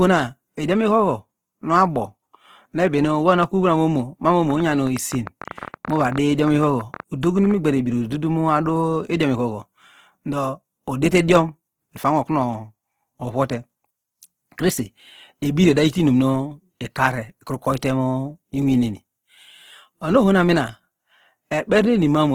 ohona idiomi hoho nabo nebi nu no okuvnam omo mamo uyan isen muva di idiomihoho udogi imgber ebir ududunu mu adu idiomihoho do uditidiom ufango okunu ovuote krese ebirgo idagite inumnu ikare ikru koyternu inuweni ono hona mina ekperinenimanu